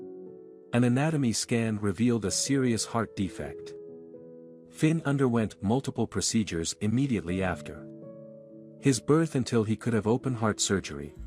an anatomy scan revealed a serious heart defect. Finn underwent multiple procedures immediately after his birth until he could have open heart surgery.